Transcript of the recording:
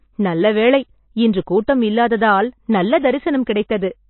நல்லவேளை, இன்று கூட்டம் இல்லாததால் நல்ல தரிசனம் கிடைத்தது